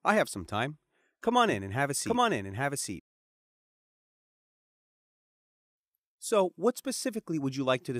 I have some time. Come on in and have a seat. So, what specifically would you like to